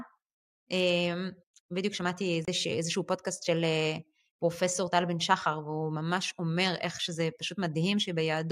אמ, בדיוק שמעתי איזשה, איזשהו פודקאסט של אה, פרופסור טל בן שחר, והוא ממש אומר איך שזה פשוט מדהים שביהדות